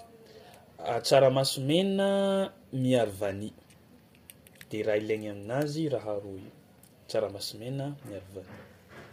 a tsaramaso mena miaro vany de raha ilaigna aminazy raha roy: tsaramaso mena miaro vany.